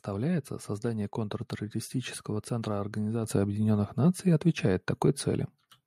представляется, создание Контртеррористического центра Организации Объединенных Наций отвечает такой цели.